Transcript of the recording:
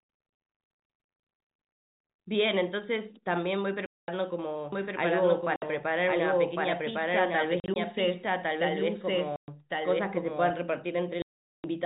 Bien, entonces también voy preparando como algo para preparar una pequeña pista, tal vez luces, tal vez como cosas que se puedan repartir entre invitados